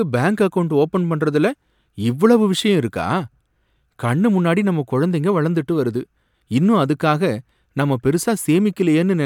Bank account open பண்றதுல இவ்வளவு விஷயம் இருக்கா! கண்ணு முன்னாடி நம்ம குழந்தை வளர்ந்துட்டு வருது, இன்னும் அதுக்காக நம்ம பெருசா சேமிக்கலையே